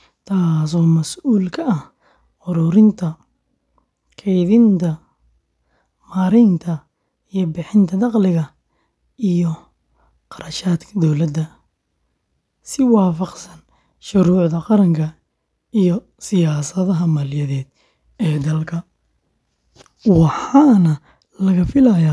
taasoo mas’uul ka ah ururinta, kaydinta, maareynta iyo bixinta dakhliga iyo kharashaadka dowladda, si waafaqsan shuruucda qaranka iyo siyaasadaha maaliyadeed ee dalka, waxaana laga filayaa